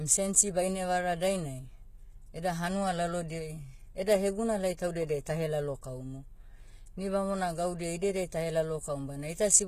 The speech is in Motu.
sensi baine vara dainai, eda hanua lalodiai, eda hegunalai taudia ediai tahelalokaumu. Ni bamona gaudia idediai tahelalokaum bana ita